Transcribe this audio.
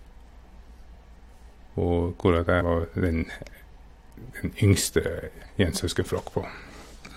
Og hvorak jeg var den den yngste i en søskenflokk på